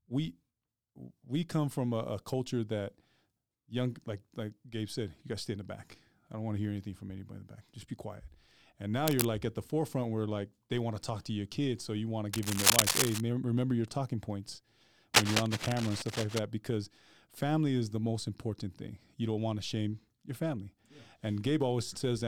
we we come from a, a culture that young, like like Gabe said, you guys stay in the back. I don't want to hear anything from anybody in the back. Just be quiet. And now you're like at the forefront where like they want to talk to your kids, so you want to give them advice. Hey, remember your talking points when you're on the camera and stuff like that because family is the most important thing. You don't want to shame your family. Yeah. And Gabe always says